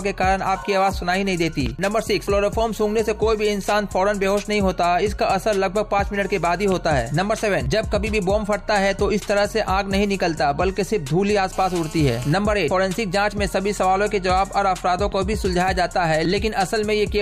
के कारण आपकी आवाज़ सुनाई नहीं देती नंबर सिक्स क्लोरोफॉर्म सूंघने से कोई भी इंसान फौरन बेहोश नहीं होता इसका असर लगभग पाँच मिनट के बाद ही होता है नंबर सेवन जब कभी भी बॉम्ब फटता है तो इस तरह से आग नहीं निकलता बल्कि सिर्फ धूल ही आसपास उड़ती है नंबर एट फोरेंसिक जाँच में सभी सवालों के जवाब और अफराधों को भी सुलझाया जाता है लेकिन असल में ये